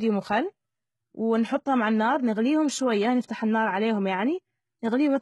وخل ونحطهم على النار، نغليهم شوية نفتح النار عليهم يعني نغليهم